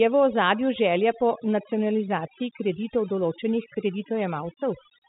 Je v ozadju želja po nacionalizaciji kreditov določenih kreditojemalcev?